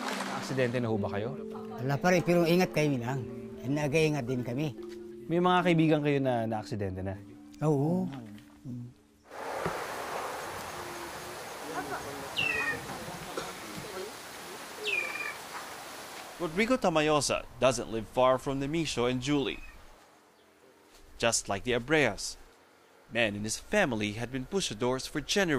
Aksidente na ho ba kayo? Wala pa rin, pero ingat kayo lang. nag-iingat din kami. May mga kaibigan kayo na naaksidente na? Oo. Rodrigo Tamayosa doesn't live far from the Misho and Julie. Just like the Abreas, men in his family had been pushadors for